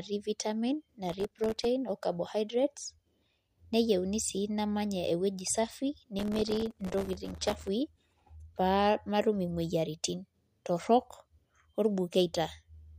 natii vitamins naatii proteins o carbohydrates neyiuni sii namanya ewueji safi nemetii ntokitin chafui pee matum imoyiaritin torrok orbukeita